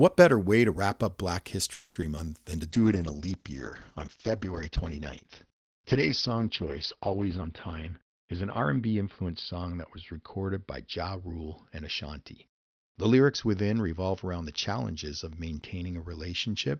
What better way to wrap up Black History Month than to do it in a leap year on February 29th? Today's song choice, Always on Time, is an R&B influenced song that was recorded by Ja Rule and Ashanti. The lyrics within revolve around the challenges of maintaining a relationship